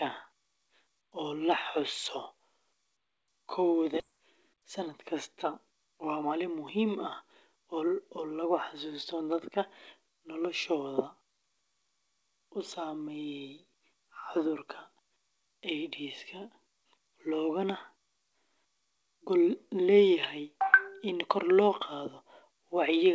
oo la xuso koowda sanad kasta, waa maalin muhiim ah oo lagu xasuusto dadka noloshooda uu saameeyay cudurka AIDSka, loogana gol leeyahay in kor loo qaado wacyiga